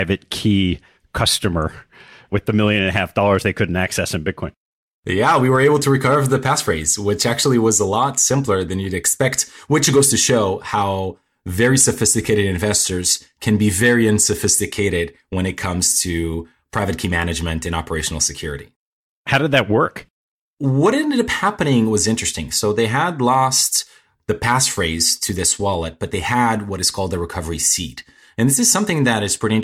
private key customer with the million and a half dollars they couldn't access in Bitcoin. Yeah, we were able to recover the passphrase, which actually was a lot simpler than you'd expect, which goes to show how very sophisticated investors can be very unsophisticated when it comes to private key management and operational security. How did that work? what ended up happening was interesting. So they had lost the passphrase to this wallet, but they had what is called the recovery seed. And this is something that is pretty